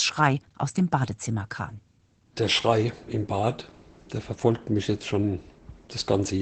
Schrei aus dem Badezimmer kam. Der Schrei im Bad, der verfolgt mich jetzt schon das ganze